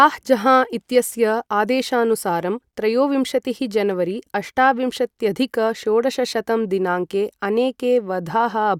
जहाँ इत्यस्य आदेशानुसारं, त्रयोविंशतिः जनवरी अष्टाविंशत्यधिक षोडशशतं दिनाङ्के अनेके वधाः